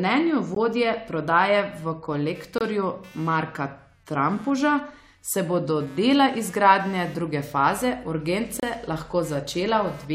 mnenju vodje prodaje v Kolektorju Marka Trampuža se bodo dela izgradnje druge faze urgence lahko začela v